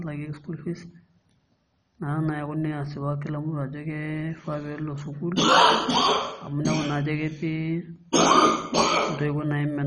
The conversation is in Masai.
naalakieki school fees naa ekeekuni asipak ajo kila mtu kifaa pee elo sukuul amu ibala naa ajo ketii ntoiwuo